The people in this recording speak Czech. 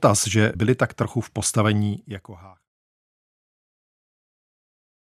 potaz, že byli tak trochu v postavení jako hácha u Hitlera – podepsali